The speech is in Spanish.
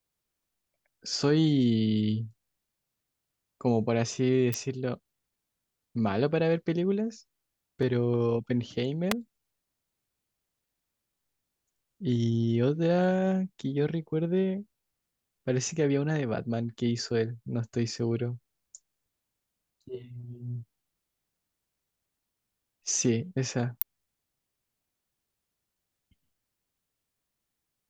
soy, como por así decirlo, malo para ver películas, pero Oppenheimer y otra que yo recuerde, parece que había una de Batman que hizo él, no estoy seguro. Mm. Sí, esa.